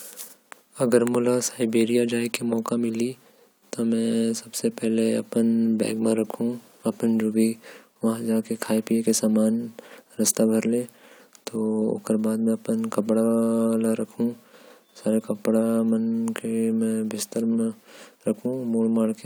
अगर मैं साइबेरिया जाहूं। तो मैं अपन साथ खाये पिये के समान। मोर कपड़ा मोर जरूरी दस्तावेज जरूर रखू। एक थरमस भी अपन साथ रखु। जो मोके गरम पानी देहि जेके। मैं